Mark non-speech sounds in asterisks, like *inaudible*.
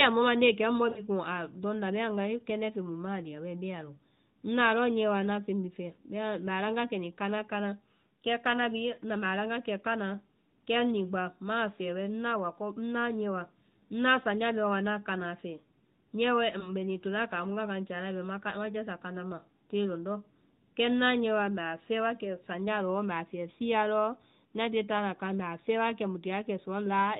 mu mɔ kuŋ a lɔŋnda. Bɛmaã ŋgae, kɛndɛ́ feŋ mu ŋma a lia bɛɛ, mbe a lɔŋ, ŋna lɔɔ niyɛ wa ŋna feŋ bhii fɛɛ, bɛmaã mbɛ a laŋ wa kɛ ni kána kána, kɛ kána bhii, mbɛ a laŋ wa kɛ kánaa, kɛ ni gba ŋma a fɛɛ wɛ, ŋna *hesitation* niyɛ wa, ŋna sanjá mɛɛ lɔ wa ŋna kánaa fɛɛ. *hesitation* mbɛ ni to naa kaŋ mu ŋgaga já laa bɛɛ ŋma jása kánaa ma tée lɔndɔ́, kɛ ŋnaa niyɛ mbɛ a fɛɛ wa kɛ wɛ sanjáa lɔɔ, mbɛ a fɛɛ fiyaa lɔɔ, ŋna tie táa na kaŋ mbɛ a fɛɛ, mu ti wa kɛ suɔ laa